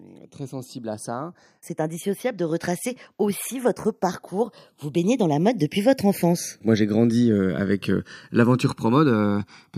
très sensible à ça. C'est indissociable de retracer aussi votre parcours. Vous baignez dans la mode depuis votre enfance. Moi, j'ai grandi avec l'aventure Promode,